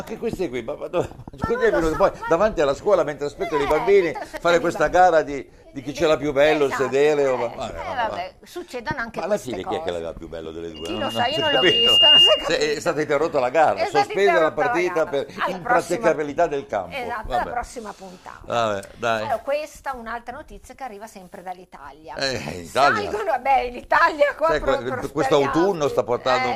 che questi qui? Ma, ma, ma, ecco, so, poi ma... davanti alla scuola mentre aspettano eh, i bambini fare questa bambini. gara di, di chi ce l'ha più bello, esatto, sedere eh, o... Ma, ma, vabbè, succedono anche ma alla fine cose. chi è che l'aveva più bello delle due? Chi no, lo sa, io non l'ho capito. visto, non è, è stata interrotta la gara, sospesa la partita la per impraticabilità del campo. Esatto, Vabbè. alla prossima puntata. Vabbè, dai. Allora, questa è un'altra notizia che arriva sempre dall'Italia. Eh, Italia. Salgono, vabbè, l'Italia qua Sai, Questo autunno sta portando eh, un